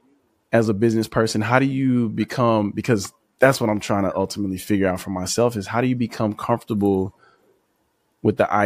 as a business person how do you become because that's what I'm trying to ultimately figure out for myself is how do you become comfortable with the